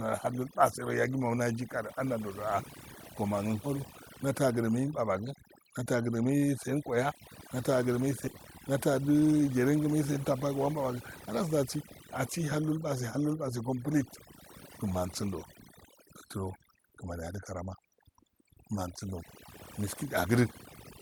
hallopatseroyagima ndajigadu anda ndo a omanguhadu mata agdi maipapag muta gdi mai tsenguya mata gol mai tsen mata ad gereng mai sen tappa go awan papag halas dasi ndasi halopapag halopapag ipase halopase kanpilid mansondo-mansodo kmani ahhadukarama mansindo miskin agd